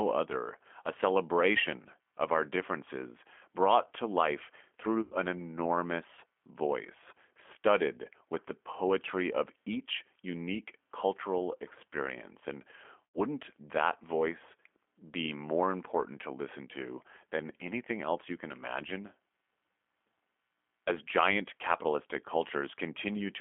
other, a celebration of our differences brought to life through an enormous voice, studded with the poetry of each unique cultural experience. And wouldn't that voice be more important to listen to than anything else you can imagine? As giant capitalistic cultures continue to